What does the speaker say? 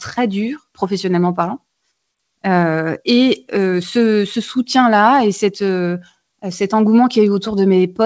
très dur, professionnellement parlant. Euh, et euh, ce, soutien-là et cette, euh, cet engouement qui y a eu autour de mes